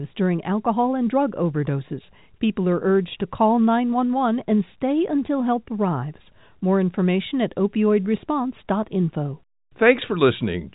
during alcohol and drug overdoses. People are urged to call 911 and stay until help arrives. More information at opioidresponse.info. Thanks for listening